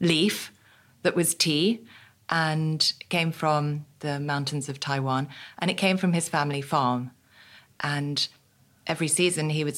leaf that was tea and came from the mountains of Taiwan. And it came from his family farm. And every season he would